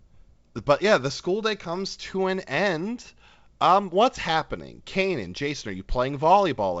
but yeah, the school day comes to an end. Um, what's happening? Kane and Jason, are you playing volleyball